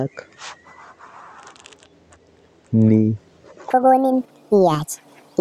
nii kokonin iyach